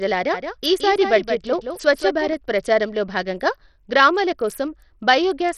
ఈ సారి బడ్జెట్ లో స్వఛ్ఛభారత్ ప్రచారంలో భాగంగా గ్రామాల కోసం బయోగ్యాస్